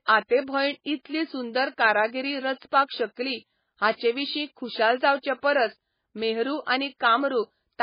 भयण इतली सुंदर कारागिरी रचपाक शकली हाचेविशीं खुशाल जावचे परस मेहरू आनी कामरू